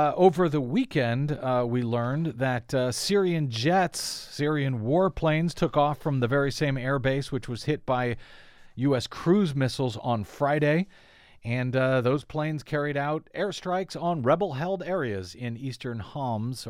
over the weekend, uh, we learned that uh, Syrian jets, Syrian warplanes, took off from the very same airbase which was hit by U.S. cruise missiles on Friday. And uh, those planes carried out airstrikes on rebel held areas in eastern Homs